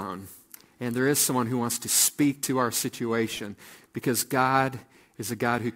alone. And there is someone who wants to speak to our situation because God is a God who